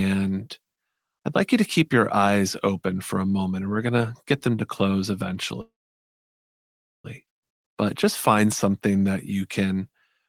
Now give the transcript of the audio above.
And I'd like you to keep your eyes open for a moment. And we're going to get them to close eventually. But just find something that you can